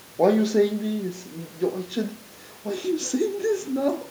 why are you saying this y~ you're actually why are you saying this now